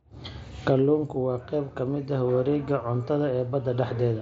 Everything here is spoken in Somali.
Kalluunku waa qayb ka mid ah wareegga cuntada ee badda dhexdeeda.